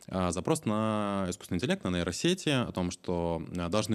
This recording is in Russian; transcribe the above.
а, запрос на искусственный интеллект, на нейросети, о том, что э, должны